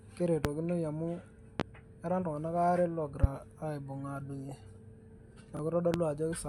kerotokinoi amu era iltung'anak are oogira aibung' adung'ie, kitodolu ajo